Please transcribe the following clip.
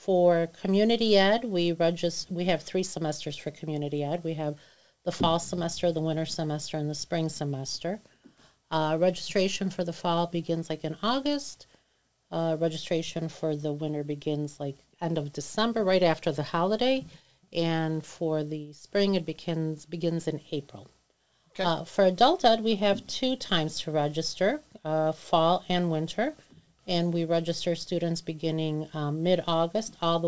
for community ed, we register, we have three semesters for community ed. We have the fall semester, the winter semester, and the spring semester. Uh, registration for the fall begins like in August. Uh, registration for the winter begins like end of December, right after the holiday, and for the spring it begins begins in April. Okay. Uh, for adult ed, we have two times to register, uh, fall and winter, and we register students beginning um, mid August all the